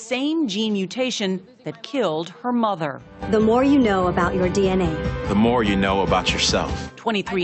same gene mutation that killed her mother. The more you know about your DNA, the more you know about yourself. 23andMe